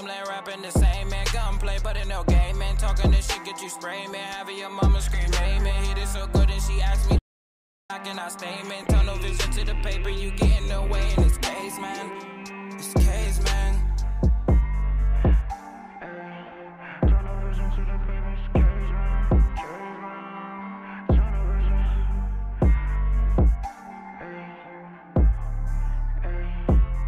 lane, rapping the same man. Gunplay, but in no game, man. Talking this shit, get you spray, man. Having your mama scream, man. Hit it so good, and she asked me I cannot stay, man. Tunnel vision to the paper, you getting away in this case, man. This case, man.